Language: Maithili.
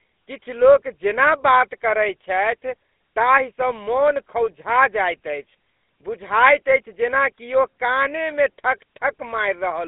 किछु लोक जेना बात करैत छथि ताहिसँ मन खौंझा जाइत अछि, बुझाइत अछि जेना किओ कानेमे ठकठक मारि रहल